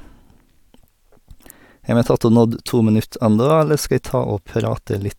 Har vi tatt og nådd to minutter enda, eller skal jeg ta og prate lite